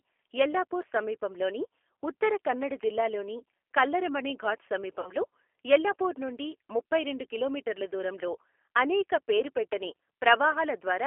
యెల్లాపూర్ సమీపంలోని ఉత్తర కన్నడ జిల్లాలోని కల్లరమణే ఘాట్ సమీపంలో, యెల్లాపూర్ నుండి ముప్పైరెండు కిలోమీటర్ల దూరంలో అనేక పేరు పెట్టని ప్రవాహాల ద్వారా